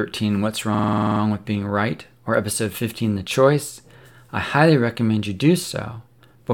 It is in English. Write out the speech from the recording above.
13, What's Wrong with Being Right, or episode 15, The Choice, I highly recommend you do so